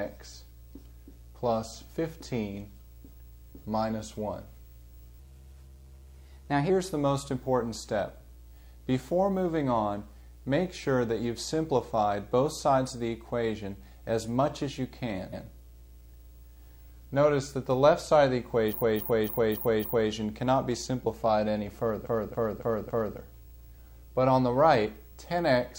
plus 15 minus 1. Now here's the most important step. Before moving on, make sure that you've simplified both sides of the equation as much as you can. Notice that the left side of the equation cannot be simplified any further. But on the right, 10x